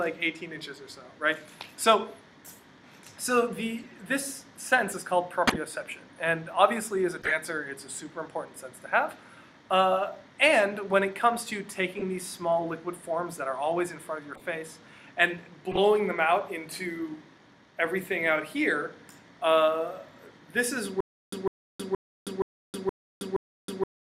like 18 inches or so, right? So, so the this sense is called proprioception, and obviously as a dancer, it's a super important sense to have. Uh, and when it comes to taking these small liquid forms that are always in front of your face and blowing them out into everything out here, uh, this is where